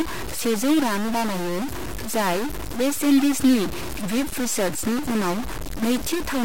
सेजौ रान बानायो, जाय वेस्टइन्डिजनि भिभ रिचार्ड्सनि उनाव नैथि